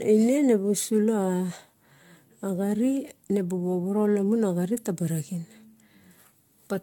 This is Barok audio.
me rebu sulo axain.